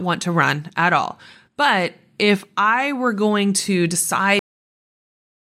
want to run at all. But if I were going to decide